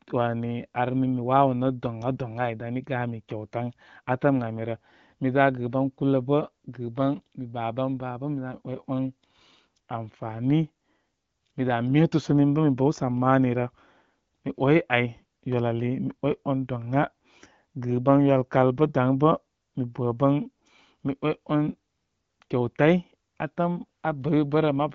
wani ar min mi wawonə doŋa, doŋa áy dan i gami kyauta atəm ən amirə. Miza gɨban kulə bə gɨban mi baban baa bə miza mi ‘way ‘wan amfani mi dá metú sə min bə mi bəw samani rə. Mi ‘way áy. Ywal ali mi ‘wayaran doŋa kɨban ywal lal bə daŋbə mi bə bən mi ‘wayawan kyautai atəm abəybə bərə mabu